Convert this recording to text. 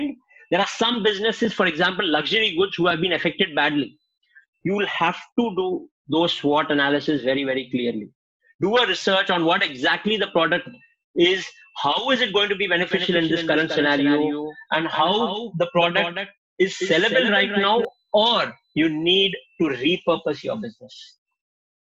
There are some businesses, for example, luxury goods who have been affected badly. You will have to do those SWOT analysis very, very clearly. Do a research on what exactly the product is, how is it going to be beneficial in this current scenario, and how the product is sellable right now or you need to repurpose your business.